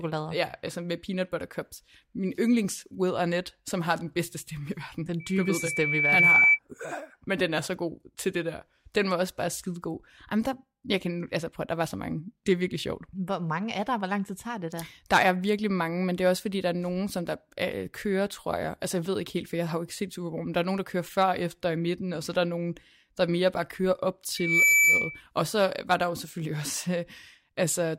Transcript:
chokolader. Ja, altså med peanut butter cups. Min yndlings Will Arnett, som har den bedste stemme i verden. Den dybeste stemme i verden. Han har... Øh, men den er så god til det der. Den var også bare skide god. Jamen, der, jeg kan, altså prøv, der var så mange. Det er virkelig sjovt. Hvor mange er der? Hvor lang tid tager det der? Der er virkelig mange, men det er også fordi, der er nogen, som der øh, kører, tror jeg. Altså jeg ved ikke helt, for jeg har jo ikke set Super men der er nogen, der kører før, efter i midten, og så der er nogen, der mere bare kører op til og sådan noget. Og så var der jo selvfølgelig også, øh, altså